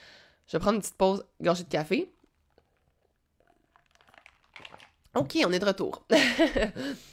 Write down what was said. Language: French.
Je vais prendre une petite pause, gorgée de café. OK, on est de retour.